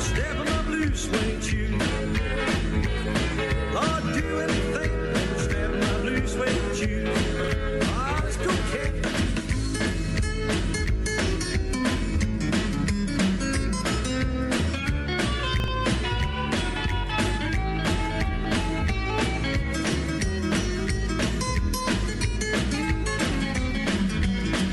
step in my blue suede shoe.